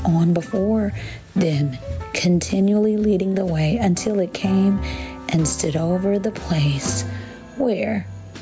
on before them, continually leading the way until it came and stood over the place where